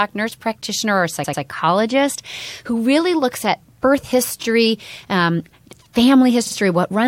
doc, nurse practitioner, or psychologist who really looks at birth history. Um, family history, what runs